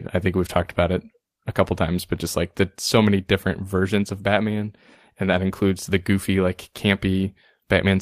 i think we've talked about it a couple times but just like the so many different versions of batman and that includes the goofy like campy batman